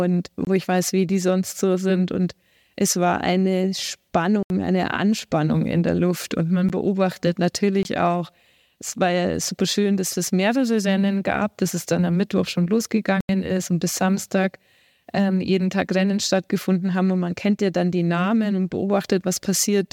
und wo ich weiß, wie die sonst so sind. Und es war eine Spannung, eine Anspannung in der Luft. Und man beobachtet natürlich auch, es war ja super schön, dass es mehrere Rennen gab, dass es dann am Mittwoch schon losgegangen ist und bis Samstag ähm, jeden Tag Rennen stattgefunden haben und man kennt ja dann die Namen und beobachtet, was passiert